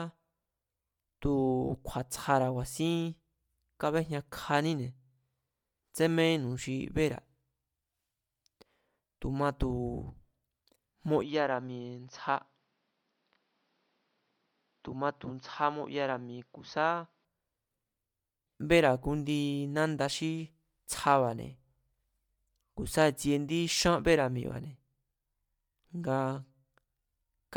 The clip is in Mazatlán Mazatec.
tu̱ kju̱a̱tsjara̱ ku̱a̱sín kabejñkjaníne̱ tsémejínnu̱ xi béra̱, tu̱ ma tu̱ moyara̱ mi̱e̱ ntsja. Tu̱ ma tu̱ tsja moyara̱ mi̱e̱ ku̱ sá béra̱ i̱tsie indi nánda xí tsjaba̱ne̱ ku̱ sá i̱tsie indí xán bera̱ mi̱e̱ba̱ne̱, nga